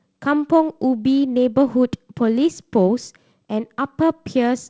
Kampong Ubi Neighbourhood Police Post and Upper Peirce